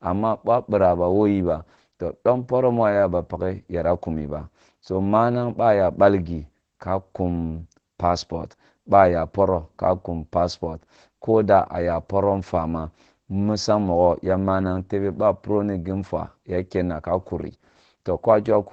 amma boa nira ba wo ye ba to paspot amma boa bira wo ye bato dom poro mua yaba pakhe yara kuma ba so manang bo aga balgi ka kum paspot ba ya poro ka kum paspot ko da aga poro nfa ma musa mogho ya manang bo aga balgi ka kum paspot ba ya poro kakum paspotkoda aya poro nfama mia mogho ya manang tebe bo a poro ni gi nfa ya kenna ka kuri to ko a kyo. A